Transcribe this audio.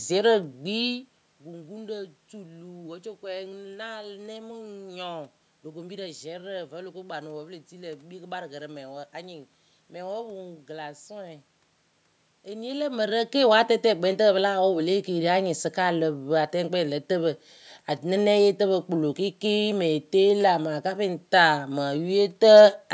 ziɛrǝ gbii guŋkuŋrǝ suulu wǝ́ cɔkɔɛ náa lɛ mɨ ŋ nyɔŋ ɖokoŋpirǝ ziɛrǝ vǝ́ o lo ko kpanʊ wǝ́ pɨ le tii lǝ̈ e kpii kɨkparɨkǝ rɨ mɛŋwǝ anyɩŋ mɛŋwǝ o puŋ gɨlasɔɛ enie lǝ mǝrǝ ke wǝ́ atɛɛtɛɛkpɛŋtǝpǝ pɨ láa wʊʊ pɨ le ekeeri anyɩŋ sɩka lǝ pǝ atɛɛkpɛŋlǝtǝpǝ anɨnɛyeetǝpǝ kpɨlo kɩɩkɩ mɨŋ eteela mɨŋ akapɩŋta mɨ oyuyeetǝ